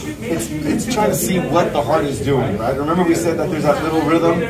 it's, it's trying to see what the heart is doing, right? Remember we said that there's that little rhythm,